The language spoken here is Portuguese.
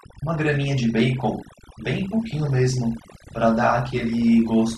uma graminha de bacon, bem pouquinho mesmo, para dar aquele gosto